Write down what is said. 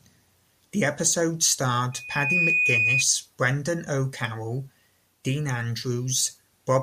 The episode starred Paddy McGuinness, Brendan O'Carroll, Dean Andrews, Bobby